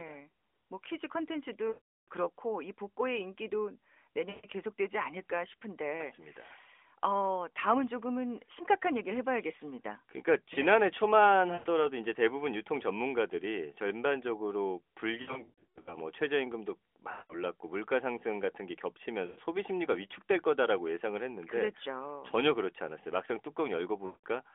네. 뭐 퀴즈 컨텐츠도 그렇고 이 복고의 인기도 내년에 계속되지 않을까 싶은데 맞습니다. 어, 다음은 조금은 심각한 얘기를 해봐야겠습니다. 그러니까 네. 지난해 네. 초만 하더라도 이제 대부분 유통 전문가들이 전반적으로 불경기에다가 뭐 최저임금도 많이 올랐고 물가 상승 같은 게 겹치면서 소비 심리가 위축될 거다라고 예상을 했는데 그랬죠. 전혀 그렇지 않았어요. 막상 뚜껑 열고 보니까